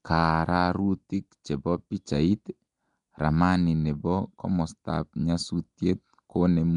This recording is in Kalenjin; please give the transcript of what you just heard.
Kaararutik che bo pichait, Ramani ne bo komostab nyasutiet konemu